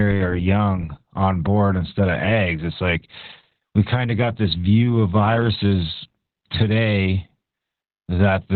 carry our young on board instead of eggs. It's like we kind of got this view of viruses today that